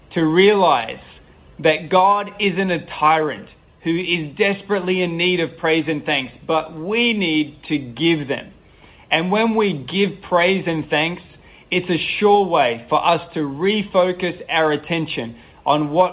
to realize that God isn't a tyrant who is desperately in need of praise and thanks, but we need to give them. And when we give praise and thanks, it's a sure way for us to refocus our attention on what